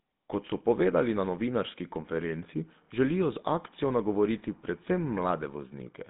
Kot so povedali na novinarski konferenci, želijo z akcijo nagovoriti predvsem mlade voznike.